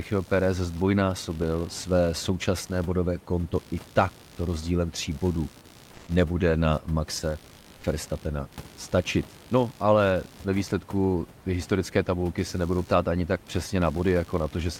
Sergio Perez zdvojnásobil své současné bodové konto, i tak to rozdílem tří bodů nebude na Maxe Verstappena stačit. No, ale ve výsledku historické tabulky se nebudou ptát ani tak přesně na body, jako na to, že